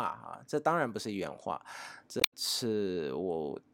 哈，这当然不是原话，是我